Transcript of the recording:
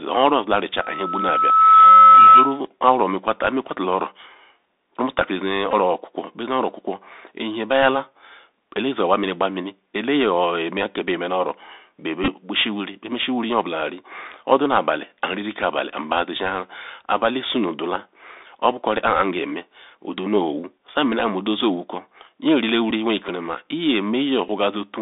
oro zila ricla ewhi gbu ngbu yazi iyweru oro mekwata imekwata la oro omutakiri zi oro kwukwo bezi oro-okwukwo ehiehen beyalu eleza akpa mimi be kpa nimi ele yeme kebeyeme bebegbuzi wori be meziwuri nye obula ri odu nu abali abaa yeshenanyara abali tseno dula obukonkpa kam ngeme nelo nu owo so amenehan udo zo owokor nye rile wuri weikerima iye meiye owhorgazor otun